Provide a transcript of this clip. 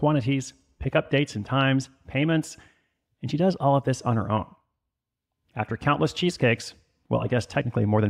quantities, pickup dates and times, payments, and she does all of this on her own. After countless cheesecakes, well, I guess technically more than